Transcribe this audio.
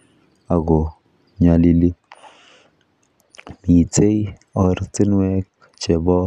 ako nyolili, miten ortinwek chebo